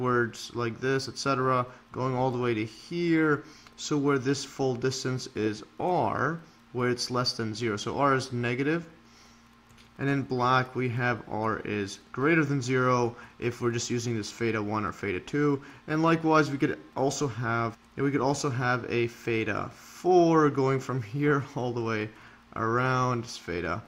backwards like this, etc., going all the way to here, so where this full distance is r, where it's less than 0. So r is negative, and in black we have r is greater than 0 if we're just using this theta 1 or theta 2. And likewise, we could also have we could also have a theta 4 going from here all the way around theta